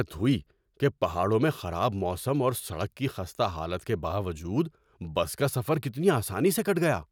ہوئی کہ پہاڑوں میں خراب موسم اور سڑک کی خستہ حالت کے باوجود بس کا سفر کتنا آسانی سے کٹ گیا!